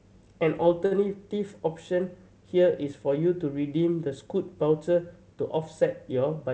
an alternative option here is for you to redeem the Scoot voucher to offset your